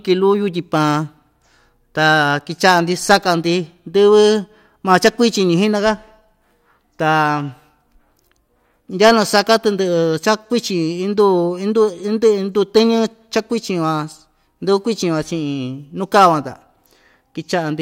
kilu yutyi paan ta kɨchaꞌa‑ndi saka‑ndi ndɨvɨ maa cha kuichin‑ñi xiꞌna‑ka ta ndya nasaka tɨndɨꞌɨ cha kuichin indu indu indɨꞌɨ induu tɨñɨ cha kuichin van ndɨvɨ kuichin van chiꞌin nuu kaa van ta kichaꞌa‑ndi